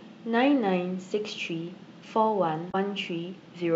nine nine six three four one one three zero